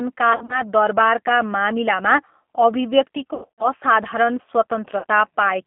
शासनकालमा दरबारका मामिलामा अभिव्यक्तिको असाधारण स्वतन्त्रता पाएकी